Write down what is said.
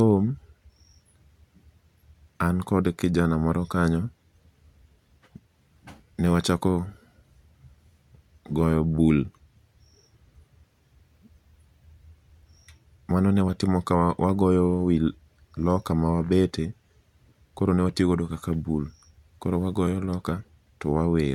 asom, an kod kijana moro kanyo, ne wachako goyo bul. Mano ne watimo ka wagoyo wi loka ma wabete, koro ne watiyo godo kaka bul. Koro wagoyo loka to wawer,